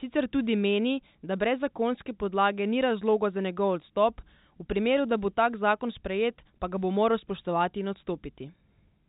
Sicer tudi meni, da brez zakonske podlage ni razloga za njegov odstop, v primeru da bo tak zakon sprejet, pa ga bo moral spoštovati in odstopiti.